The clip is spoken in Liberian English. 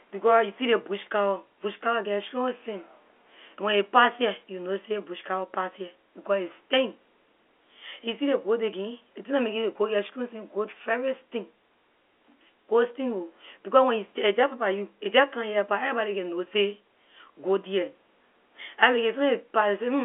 because you see ley bush cow bush cow get strong scent when a pass here you know say bush cow pass here because a stink you see ley goat again ley thing la make it goat get strong scent goat very stink, goat stink ho because when you a jeh pass by you a jeh come here pah everybody can know say goat here la a make it soona a pass ley can say hmm